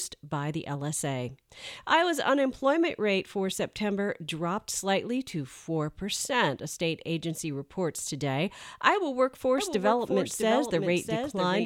by the LSA. Iowa's unemployment rate for September dropped slightly to 4 4%, a state agency reports today. Iowa Workforce Development says the rate declined